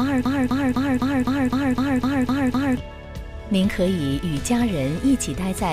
您可以与家人一起待在